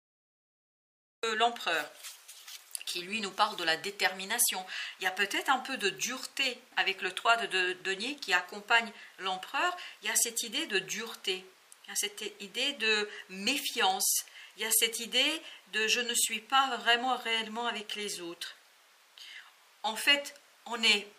l'empereur lui nous parle de la détermination. Il y a peut-être un peu de dureté avec le 3 de denier qui accompagne l'empereur. Il y a cette idée de dureté, il y a cette idée de méfiance, il y a cette idée de je ne suis pas vraiment réellement avec les autres. En fait, on est